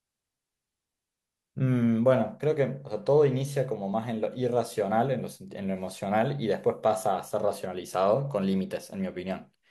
Mm, bueno, creo que o sea, todo inicia como más en lo irracional, en lo, sen- en lo emocional, y después pasa a ser racionalizado con límites, en mi opinión.